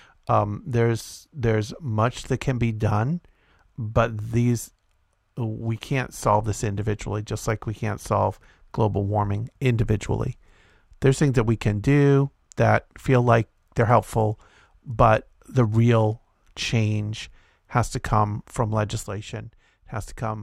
um, there's there's much that can be done, but these we can't solve this individually, just like we can't solve global warming individually. There's things that we can do that feel like they're helpful, but the real change has to come from legislation, it has to come